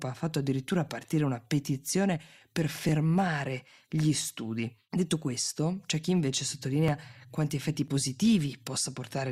ha fatto addirittura partire una petizione per fermare gli studi. Detto questo, c'è chi invece sottolinea quanti effetti positivi possa portare